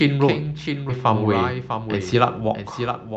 Keng Chin Road Farmway and Silat Walk